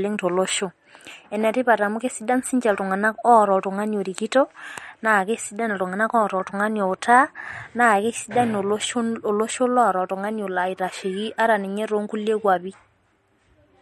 oleng tolosho. Enetipat amu kesidan sinche iltung'anak oota oltung'ani orikito, naa kesidan iltung'anak oota oltung'ani outaa, na kesidanu olosho loota oltung'ani olaitasheki ata ninye tonkulie kwapi.